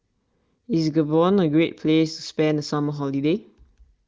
is Gabon a great place to spend the summer holiday